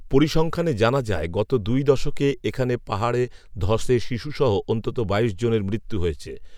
পরিসংখ্যানে জানা যায়, গত দুই দশকে এখানে পাহাড়ে ধসে শিশুসহ অন্তত বাইশ জনের মৃত্যু হয়েছে